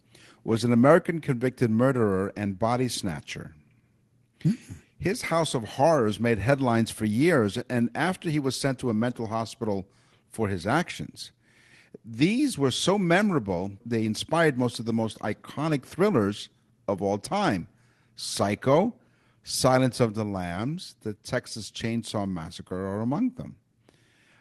was an American convicted murderer and body snatcher. Hmm. His house of horrors made headlines for years, and after he was sent to a mental hospital for his actions. These were so memorable, they inspired most of the most iconic thrillers of all time Psycho, Silence of the Lambs, The Texas Chainsaw Massacre are among them.